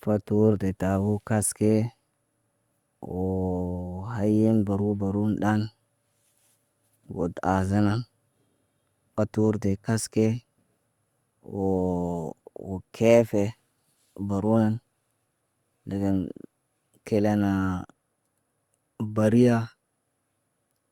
Portu de tabuu kaskee. Woo hayuŋg baru baru ɗaŋg. Got aazanan, a turde kaski, woo keefe, buron degen kelenaa bariya